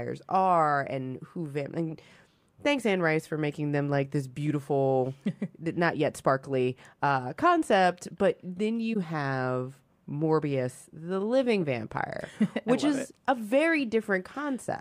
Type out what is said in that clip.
are and who vamp. And thanks, Anne Rice, for making them like this beautiful, not yet sparkly uh, concept. But then you have Morbius, the living vampire, which is it. a very different concept.